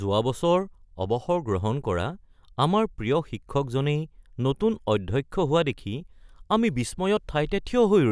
যোৱা বছৰ অৱসৰ গ্ৰহণ কৰা আমাৰ প্ৰিয় শিক্ষকজনেই নতুন অধ্যক্ষ হোৱা দেখি আমি বিস্ময়ত ঠাইতে থিয় হৈ